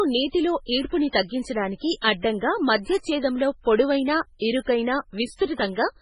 నీటిలో ఈడ్పుని తగ్గించడానికి అడ్డంగా మధ్యచ్ఛేదములో పొడవైన, ఇరుకైన, విస్తృతంగా,